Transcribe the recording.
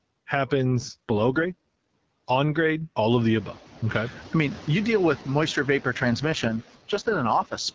happens below grade, on grade, all of the above. Okay. I mean, you deal with moisture vapor transmission just in an office